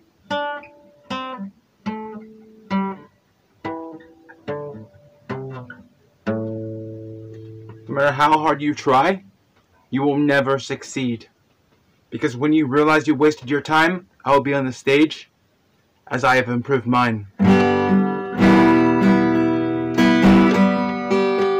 No matter how hard you try, you will never succeed. Because when you realize you wasted your time, I will be on the stage as I have improved mine.